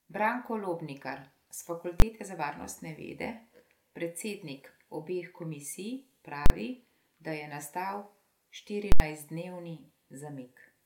Branko Lobnikar s fakultete za varnostne vede, predsednik obeh komisij, pravi, da je nastal štirinajstdnevni zamik.